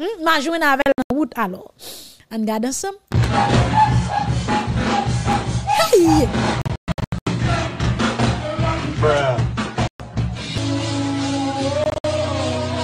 Ma jwen navel nan wout, alò. An gada sem. Brè!